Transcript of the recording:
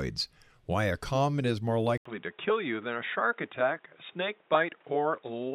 Why a comet is more likely to kill you than a shark attack, snake bite, or